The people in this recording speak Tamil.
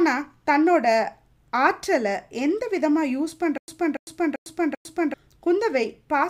ஆனால் தன்னோட ஆற்றலை எந்த விதமாக யூஸ் குந்தவை